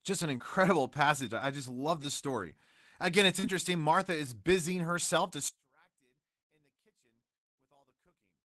Just an incredible passage. I just love this story. Again, it's interesting. Martha is busying herself, distracted in the kitchen with all the cooking.